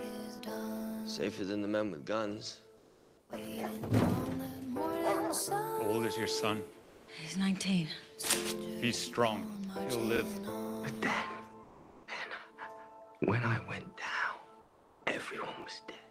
Safer than the men with guns. How old is your son? He's 19. Be strong. He'll live. But then, then, when I went down, everyone was dead.